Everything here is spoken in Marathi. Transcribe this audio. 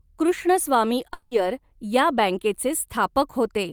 कृष्णस्वामी अय्यर या बँकेचे स्थापक होते.